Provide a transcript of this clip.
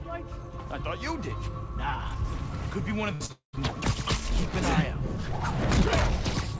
one of the station Keep an eye out.